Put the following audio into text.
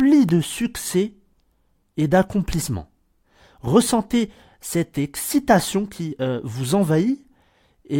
de succès et d'accomplissement. Ressentez cette excitation qui euh, vous envahit